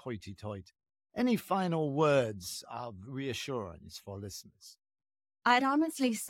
hoity toity. Any final words of reassurance for listeners? I'd honestly